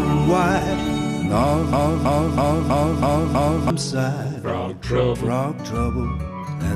and wide, and all of them sighed. Frog trouble. Frog trouble. That's